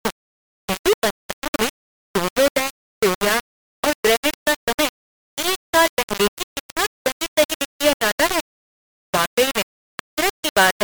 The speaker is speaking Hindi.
हूँ, हिंदू पंचांग में सूर्योदय, सूर्यास्त और ग्रहण का समय एक साल पहले ही कितना सही सही लिख दिया जाता है, वाकई में अचरज की बात